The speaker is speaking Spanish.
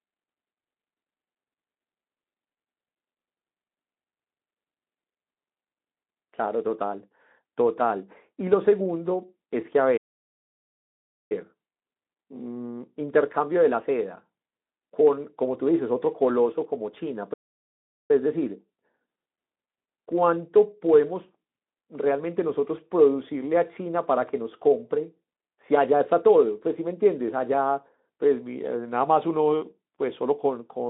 claro, total, total. Y lo segundo es que, a ver, mm, intercambio de la seda con, como tú dices, otro coloso como China, pues es decir, ¿Cuánto podemos realmente nosotros producirle a China para que nos compre si allá está todo? Pues sí me entiendes, allá pues mi- eh, nada más uno pues solo con,